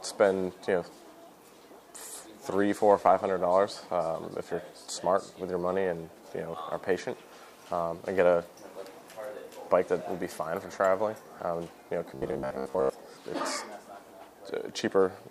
spend, you know, three, four, five hundred dollars um, if you're smart with your money and you know are patient, um, and get a bike that will be fine for traveling, um, you know, commuting back and forth. It's cheaper,